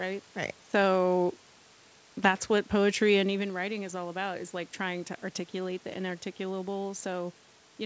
right? Right. So that's what poetry and even writing is all about is like trying to articulate the inarticulable. So, you